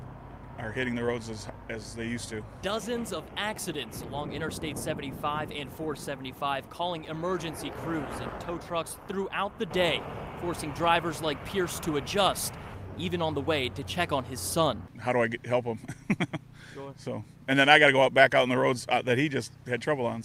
are hitting the roads as, as they used to. Dozens of accidents along Interstate 75 and 475 calling emergency crews and tow trucks throughout the day, forcing drivers like Pierce to adjust, even on the way to check on his son. How do I get, help him? So, and then I got to go out back out on the roads uh, that he just had trouble on,